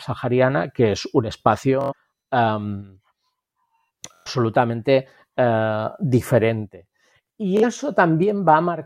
subsahariana, que es un espacio absolutamente eh, diferente. Y eso también va a marcar